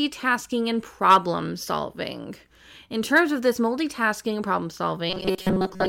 multitasking and problem solving. In terms of this multitasking and problem solving, it can look like